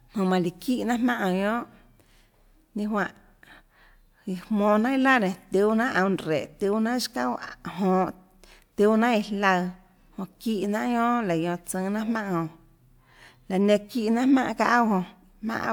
nénå tiúâ jnanàaunå réhå tiúâ jnanhà siâ çauà jonhå tiúâ jnanhà iã jlaøãjonã çíhã jnanà guiónà laå guionã tsùnâ jnanhà jmaùnhàjonã laã nenã çíhã jnanhà jmaùnhà guiohà çaâ auà jonã jmaùnhà guiohà